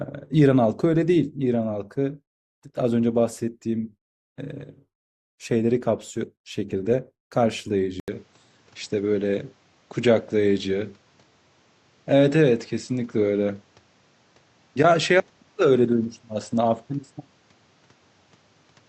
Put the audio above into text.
İran halkı öyle değil. İran halkı az önce bahsettiğim eee, şeyleri kapsıyor şekilde karşılayıcı, işte böyle kucaklayıcı. Evet evet kesinlikle öyle. Ya şey da öyle duymuştum aslında Afganistan.